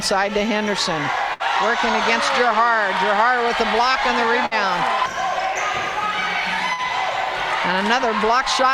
inside to Henderson working against Jahar. Jahar with the block and the rebound. And another block shot